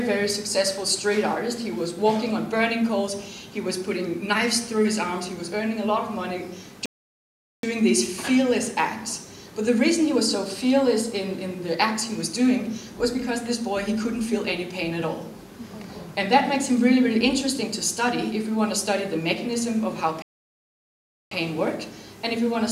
very successful street artist. He was walking on burning coals. He was putting knives through his arms. He was earning a lot of money doing these fearless acts. But the reason he was so fearless in, in the acts he was doing was because this boy, he couldn't feel any pain at all. And that makes him really, really interesting to study if we want to study the mechanism of how pain works, and if we want to